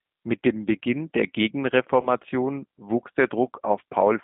Mit dem Beginn der Gegenreformation wuchs der Druck auf Paul